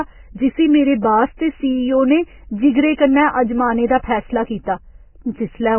जिस्सी मेरे बास ते सीईओ ने जिगरे कन्नै अजमाने दा फैसला कीता। जिसलै